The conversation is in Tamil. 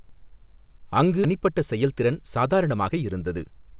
அங்கு தனிப்பட்ட செயல்திறன் சாதாரணமாக இருந்தது.